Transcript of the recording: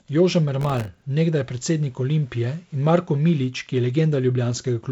Jože Mermal, nekdaj predsednik Olimpije, in Marko Milić, ki je legenda ljubljanskega